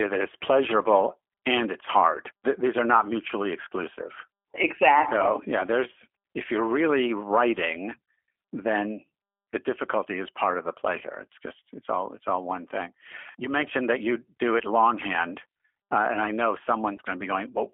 that it's pleasurable and it's hard. Th- these are not mutually exclusive. Exactly. So, yeah, there's, if you're really writing, then the difficulty is part of the pleasure. It's just, it's all, it's all one thing. You mentioned that you do it longhand. Uh, and I know someone's going to be going, well,